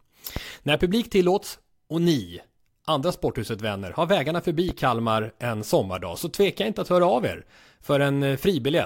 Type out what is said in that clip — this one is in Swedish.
När publik tillåts, och ni andra sporthuset vänner, har vägarna förbi Kalmar en sommardag så tveka inte att höra av er för en eh, fribiljett